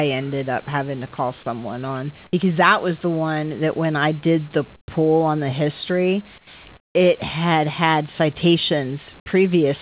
ended up having to call someone on because that was the one that when I did the pull on the history, it had had citations previously.